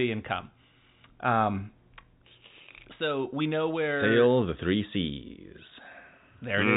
and come. Um, so we know where sail the three C's. There it